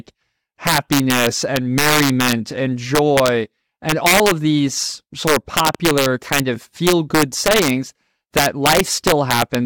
happiness and merriment and joy and all of these sort of popular kind of feel good sayings, that life still happens